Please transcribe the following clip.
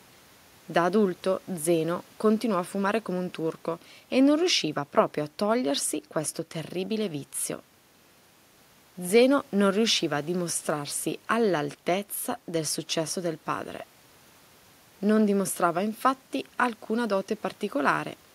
Da adulto Zeno continuò a fumare come un turco e non riusciva proprio a togliersi questo terribile vizio. Zeno non riusciva a dimostrarsi all'altezza del successo del padre. Non dimostrava infatti alcuna dote particolare